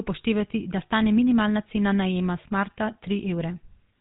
upoštevati, da stane minimalna cena najema smarta tri evre.